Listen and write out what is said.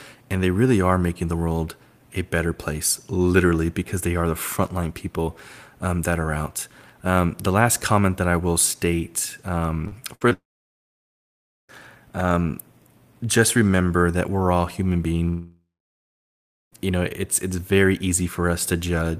and they really are making the world a better place, literally, because they are the frontline people um, that are out. Um, the last comment that I will state um, for um, just remember that we're all human beings. you know, it's, it's very easy for us to judge